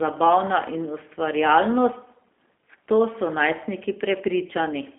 zabava in ustvarjalnost, v to so najstniki prepričani.